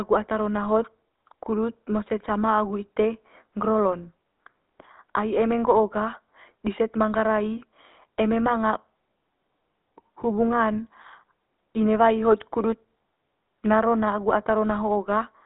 agu ata rona hot kudut mose cama agu ite ngger olo'n. Ai eme nggo'o gah dise't manggarai eme manga hubungan inewai hot kudut na rona agu ata rona ho gah,